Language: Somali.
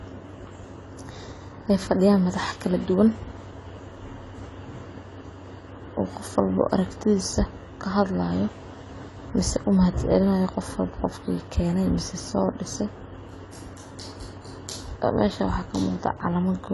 ay fadiyan madax kaladugan oo qof walbo aragtidisa kahadlayo mise u mahad celinayo qofwalbo qofki keney so mise, mesha wxa kamuqda calama